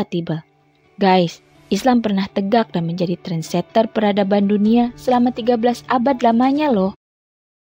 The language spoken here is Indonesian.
kompatibel Guys, Islam pernah tegak dan menjadi trendsetter peradaban dunia selama 13 abad lamanya loh. Itu